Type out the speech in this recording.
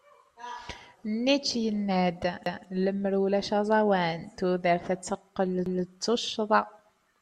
Nietzsche yenna-d: Lemmer ulac aẓawan, tudert ad teqqel d tuccḍa.